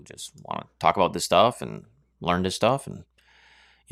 just want to talk about this stuff and learn this stuff and you